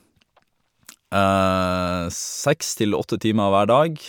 Seks til åtte timer hver dag.